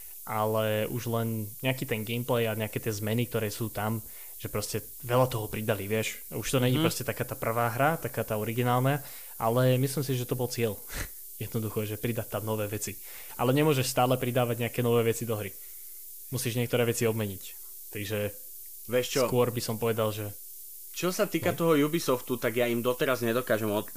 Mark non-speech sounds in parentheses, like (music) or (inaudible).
ale už len nejaký ten gameplay a nejaké tie zmeny, ktoré sú tam, že proste veľa toho pridali, vieš. Už to není mm. proste taká tá prvá hra, taká tá originálna, ale myslím si, že to bol cieľ. (laughs) Jednoducho, že pridať tam nové veci. Ale nemôžeš stále pridávať nejaké nové veci do hry. Musíš niektoré veci obmeniť. Takže Veš čo? skôr by som povedal, že... Čo sa týka no. toho Ubisoftu, tak ja im doteraz nedokážem